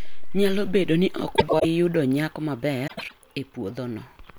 Nyalo bedo ni ok wabi yudo nyak maber e puodhono.